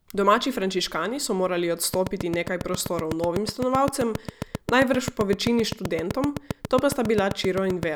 Domači frančiškani so morali odstopiti nekaj prostorov novim stanovalcem, najbrž povečini študentom, to pa sta bila Čiro in